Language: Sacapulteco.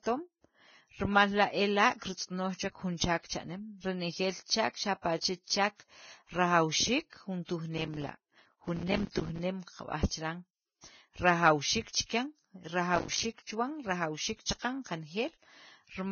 altoom rimal la' ela' kirtz'onoj chek jun chaak chek cha'neem renejeel chaak, xapa' chech chaak rajawxiik jun tujneem la', jun nem tujneem qab'aj chiran, rajawxiik chikyan, rajawxiik chuwan, rajawxiik chaqan qanejeel